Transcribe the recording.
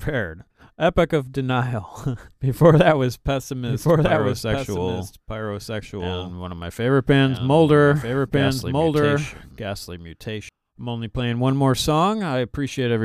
prepared. Epoch of Denial. Before that was Pessimist, Pyrosexual, and one of my favorite bands, Molder, Ghastly Mutation. I'm only playing one more song. I appreciate